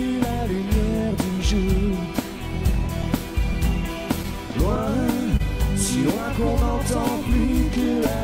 la lumière du jour. Loin, si loin qu'on n'entend plus que la